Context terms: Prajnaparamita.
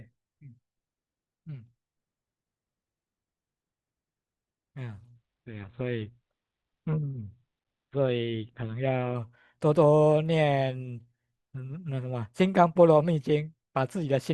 嗯嗯嗯，对啊，所以嗯，所以可能要多多念嗯那什么《金刚波罗蜜经》，把自己的心